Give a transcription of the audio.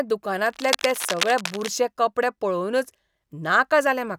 दुकानांतले ते सगळे बुरशे कपडे पळोवनच नाका जालें म्हाका.